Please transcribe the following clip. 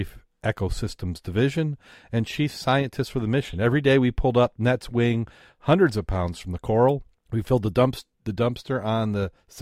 Reef Ecosystems Division and chief scientist for the mission. Every day we pulled up nets weighing hundreds of pounds from the coral. We filled the dumps the dumpster on the